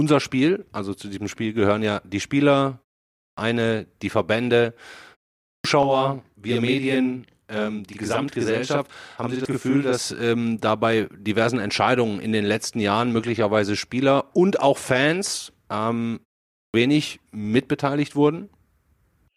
unser Spiel, also zu diesem Spiel gehören ja die Spieler, Vereine, die Verbände, Zuschauer, wir Medien, ähm, die Gesamtgesellschaft, haben Sie das Gefühl, dass ähm, da bei diversen Entscheidungen in den letzten Jahren möglicherweise Spieler und auch Fans ähm, wenig mitbeteiligt wurden?